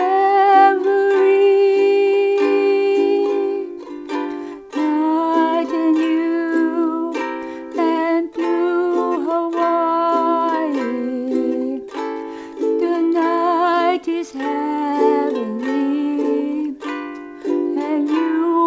reverie. Night and you and blue Hawaii. The night is heavy.